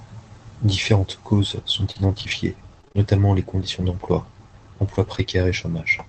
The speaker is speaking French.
Différentes causes sont identifiées, notamment les conditions d’emploi, emploi précaire et chômage.